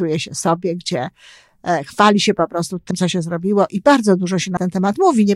się sobie, gdzie E, chwali się po prostu tym, co się zrobiło i bardzo dużo się na ten temat mówi. Nie